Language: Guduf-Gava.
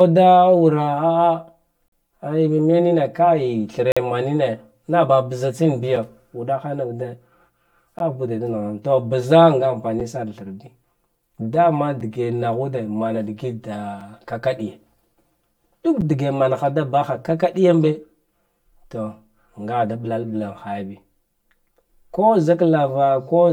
koda wura menina kai thremanina naghbaha bza tsinbiyo uɗahe nvude aghbud da to bza nga amfani saranthibi dama dge naghude mana digidda kakaɗiye duk dge maha da baha kakaiyambe to ngaha da mblal mɓla yahabi kozik lava to